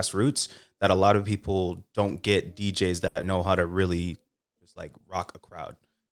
grassroots that a lot of people don't get DJs that know how to really just like rock a crowd.